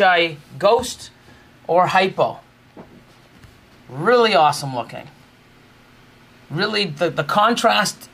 ghost or hypo. Really awesome looking. Really, the, the contrast